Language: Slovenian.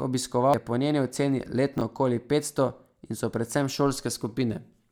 obiskovalcev je po njeni oceni letno okoli petsto in so predvsem šolske skupine.